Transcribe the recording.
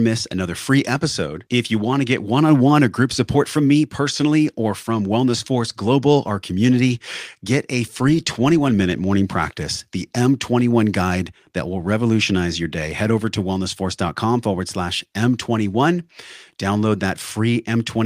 miss another free episode. If you want to get one on one or group support from me personally or from Wellness Force Global, our community, get a free 21 minute morning practice, the M21 guide that will revolutionize your day. Head over to wellnessforce.com forward slash M21. Download that free M21